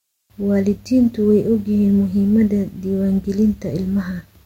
Waalidiintu way ogyihiin muhiimadda diiwaangelinta ilmaha.